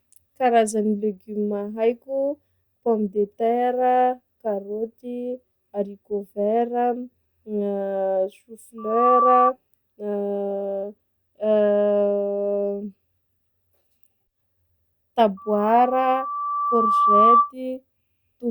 Karazagny legume haiko: pomme de terre, karôty, haricot vert, chou fleur, taboara, courgette,